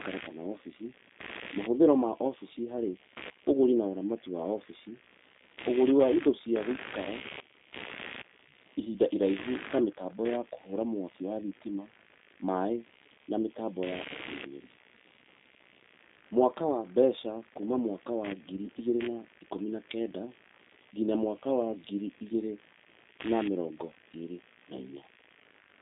gũikara kana obici, mahũthĩro ma obici harĩ ũgũri na ũramati wa obici. Ũgũri wa indo cia gũikara ihinda iraihu ta mĩtambo ya kũhũra mwaki wa thitima, maaĩ na mĩtambo ya ũkinyanĩria. Mwaka wa mbeca kuma mwaka wa ngiri igĩrĩ na ikũmi na kenda nginya mwaka wa ngiri igĩrĩ na mĩrongo ĩrĩ na inya.